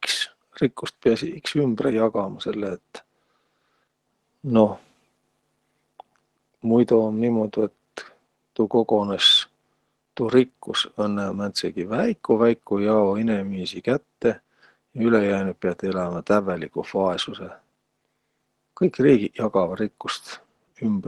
iks, rikkust piäsiq iks ümbre jagama, selle et, noh, muido um niimuudu, et tuu kogonõs, tuu rikkus, õnnõ määntsegi väiku-väiku jao inemiisi kätte ja ülejäänüq piät elämä tävveliguh vaesusõh. Kõik riigiq jagavaq rikkust ümbre